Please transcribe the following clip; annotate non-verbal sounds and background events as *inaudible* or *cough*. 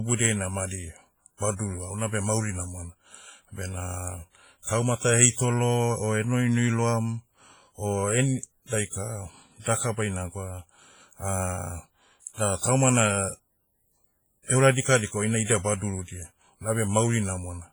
gabudiai na madi, badurua unabe mauri namona. Bena, tauma ta heitolo, o enoinoi loam, o eni- daika, daka baina gwa, *hesitation* da tauma na, eura dikadika oina idia badurudia, nabe mauri namona.